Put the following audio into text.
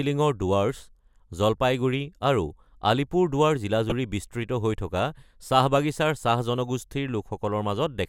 দাৰ্জিলিঙৰ ডুৱাৰ্ছ, জলপাইগুৰি আৰু আলিপুৰদুৱাৰ জিলাজুৰি বিস্তৃত হৈ থকা চাহ বাগিচাৰ চাহ জনগোষ্ঠীৰ লোকসকলৰ মাজত